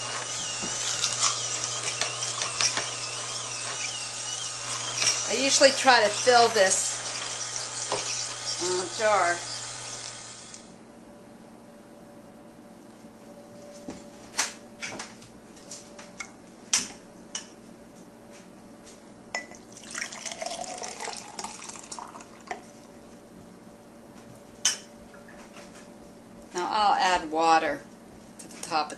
usually try to fill this uh, jar. Now I'll add water to the top of